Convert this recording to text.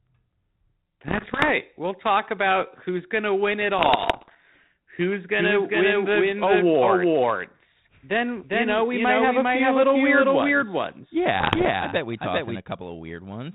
That's right. We'll talk about who's going to win it all who's going to win the awards. Then, you know, we might have a few little weird ones. Yeah, I bet we toss in a couple of weird ones.